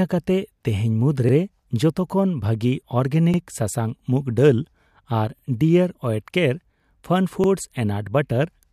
ᱠᱟᱛᱮ ᱛᱤᱦᱤᱧ ᱢᱩᱫᱨᱮ ᱡᱚᱛᱚᱠᱷᱚᱱ ᱵᱷᱟᱜᱤ ᱚᱨᱜᱮᱱᱤᱠ ᱥᱟᱥᱟᱝ ᱢᱩᱠ ᱰᱟᱹᱞ ᱟᱨ ᱰᱤᱟᱨᱹ ᱳᱭᱮᱴᱠᱮᱨ ᱯᱷᱟᱱᱯᱷᱩᱰᱚᱥ ᱚᱤᱱᱟᱴ ᱵᱟᱨᱟᱴ